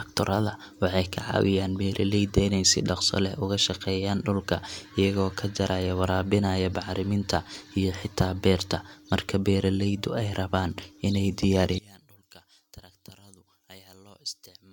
Traktorada waxay ka caawiyaan beeraleyda inay si dhaqso leh uga shaqeeyaan dhulka, iyagoo ka jaraya, waraabinaya, bacriminta, iyo xitaa beerta. Marka beeralaydu ay rabaan inay diyaariyaan dhulka, traktorada ayaa loo isticmaalaa